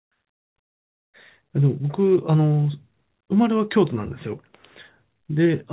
でも僕、あの、生まれは京都なんですよ。で、